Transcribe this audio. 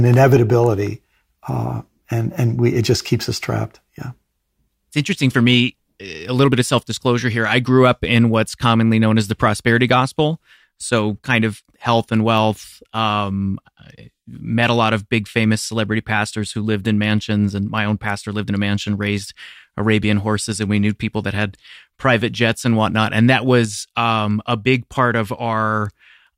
inevitability, uh, and and we it just keeps us trapped. Yeah, it's interesting for me. Uh, a little bit of self disclosure here. I grew up in what's commonly known as the prosperity gospel, so kind of health and wealth. Um, met a lot of big famous celebrity pastors who lived in mansions, and my own pastor lived in a mansion, raised Arabian horses, and we knew people that had private jets and whatnot. And that was um, a big part of our